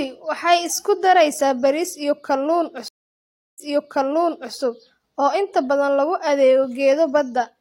waxay isku daraysaa bariis iyo kalluun cusub, oo inta badan lagu adeego geedo badda.